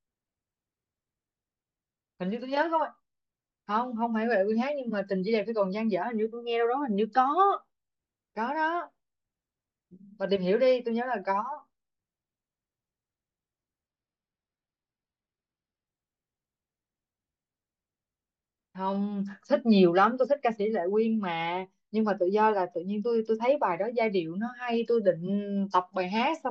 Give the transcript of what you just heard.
hình như tôi nhớ không không không phải Huệ Vương hát nhưng mà tình chỉ đẹp khi còn dang dở hình như tôi nghe đâu đó hình như có có đó mà tìm hiểu đi tôi nhớ là có không thích nhiều lắm tôi thích ca sĩ Lệ Quyên mà nhưng mà tự do là tự nhiên tôi tôi thấy bài đó giai điệu nó hay tôi định tập bài hát xong